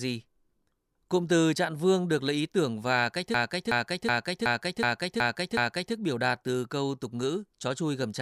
gì? Cụm từ trạn vương được lấy ý tưởng và cách thức biểu đạt từ câu tục ngữ chó chui gầm